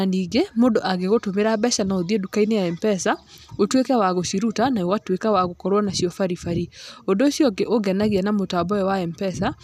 ningĩ mũndũ angĩgũtũmĩra mbeca no ũthiĩ nduka-inĩ ya Mpesa ũtuĩke wa gũciruta na ũgatuĩka wa gũkorwo nacio baribari. Ũndũ ũcio ũngĩ, ũngenagia na mũtambo ũyũ wa mpesa